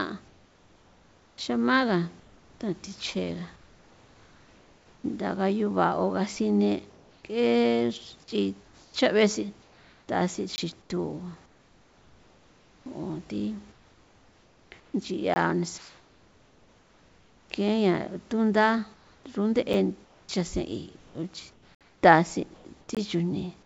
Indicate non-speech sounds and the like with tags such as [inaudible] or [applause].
jna' [noise] xamaga thati chjega ndaga yubao asine ke xi cha'besi thasi chithu'u [noise] o thi nchi 'ianesi [noise] ke ya thunda runde'e chasen' i thasi thi chujni